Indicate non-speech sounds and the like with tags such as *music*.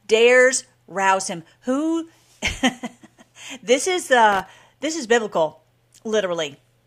dares rouse him? Who *laughs* This is uh this is biblical, literally.